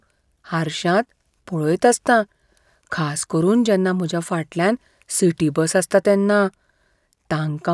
हारश्यांत पळयत आसतां, खास करून जेन्ना म्हज्या फाटल्यान सिटी बस आसता तेन्ना. तांकां